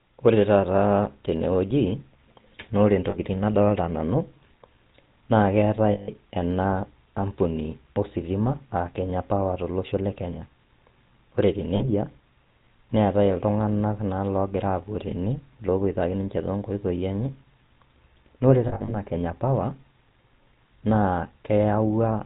Ore taata tenewoji nore intokiting' nadolta nanu naa keetae ena ampuni ositima aa kenya power tolosho le kenya ore etiu nejia neetae iltung'anak naa logira apuo tene lopoito ake ninche tonkoitoi enye nore taata ena kenya power naa keyawua